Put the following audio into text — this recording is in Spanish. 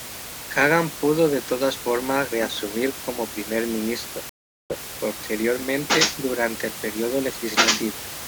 Jagan pudo de todas formas reasumir como Primer Ministro posteriormente durante el periodo legislativo.